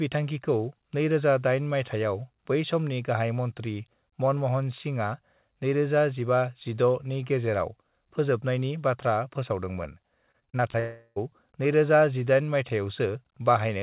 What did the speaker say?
बिथांखिखौ 2008 मायथाइयाव बै समनि गाहायमन्थ्रि मनमोहन सिंहआ 2015-16 नि गेजेराव फोजोबनायनि बाथ्रा फोसावदोंमोन, नाथाय 2018 मायथाइयावसो बाहायनो